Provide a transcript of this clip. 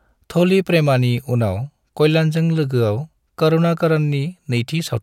'थोली प्रेमा'नि उनाव कल्याणजों लोगोआव करुणाकरननि नैथि